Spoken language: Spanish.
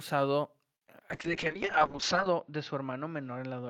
abusado, de que había abusado de su hermano menor en la